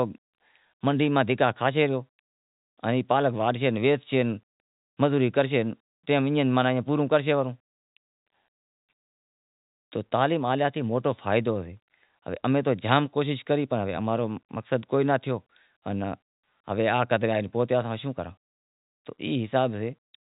منڈی ماں دہکا کھاشے ای پالک واڈھشے ان ویسسے مزوری کرسے ٹیم ماناں ایئں پورو کرشے پرہو، تعلیم ماں ماناں جام فائدو سے امیں تو جام کوشش کری پنڑ اماں رو فرق کوئی ناں تھیو، ہوے شوں کراں تو ای حساب سے،